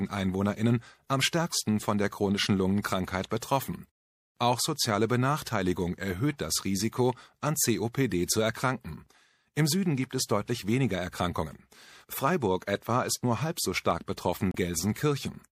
EinwohnerInnen am stärksten von der chronischen Lungenkrankheit betroffen. Auch soziale Benachteiligung erhöht das Risiko, an COPD zu erkranken. Im Süden gibt es deutlich weniger Erkrankungen. Freiburg etwa ist nur halb so stark betroffen Gelsenkirchen.